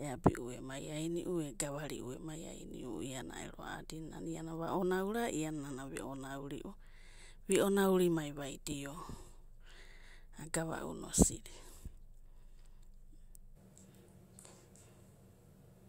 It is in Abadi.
eabiu emaiainiu, egavariu emaiainiu a'adina, iana nana va'onaura, iana nana veonauriu, vi'onaurimai vaidio, agava'una osidi.